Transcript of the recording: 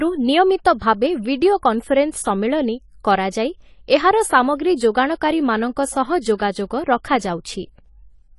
ନିୟମିତ ଭାବେ video conference ସମ୍ମିଳନୀ କରାଯାଇ, ଏହାର ସାମଗ୍ରୀ ଯୋଗାଣକାରୀମାନଙ୍କ ସହ ଯୋଗାଯୋଗ ରଖାଯାଉଛି ।